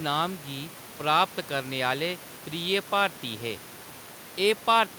इनाम गी प्राप्त करने आह्‌‌‌ले त्रिये भारती हे, एह्‌‌ भारती